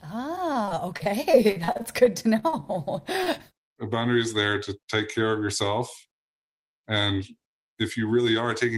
Ah, okay. That's good to know. a boundary is there to take care of yourself. And if you really are taking